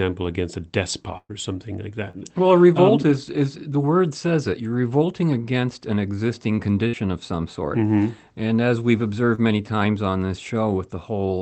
example, against a despot or something like that. Well, a revolt um, is, is the word says it. You're revolting against an existing condition of some sort. Mm-hmm. And as we've observed many times on this show with the whole